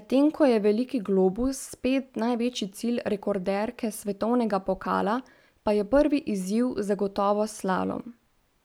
Medtem ko je veliki globus spet največji cilj rekorderke svetovnega pokala, pa je prvi izziv zagotovo slalom.